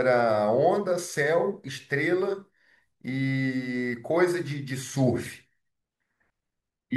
era onda, céu, estrela e coisa de, de surf. E